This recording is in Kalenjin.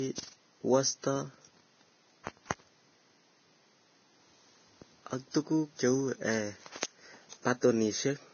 chikiwostoi ak tuguk cheu batonisiek